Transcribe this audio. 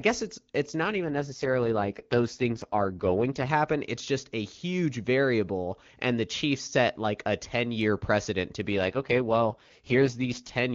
guess it's it's not even necessarily like those things are going to happen. It's just a huge variable and the Chiefs set like a 10-year precedent to be like, okay, well, here's these 10